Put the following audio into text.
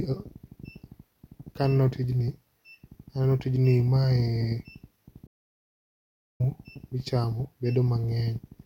kaneno tijni aneno tijni mae minyamo bedo mang'eny .